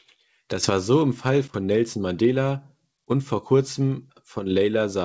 Das war so im Fall von Nelson Mandela und vor kurzem von Leyla